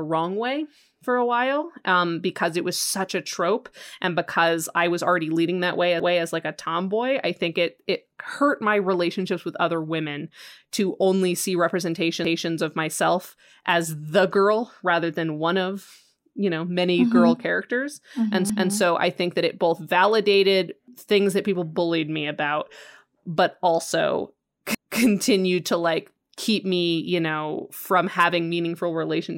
wrong way for a while um, because it was such a trope and because I was already leading that way as like a tomboy. I think it it hurt my relationships with other women to only see representations of myself as the girl rather than one of you know many mm-hmm. girl characters mm-hmm. and so i think that it both validated things that people bullied me about but also continued to like keep me, you know, from having meaningful relationships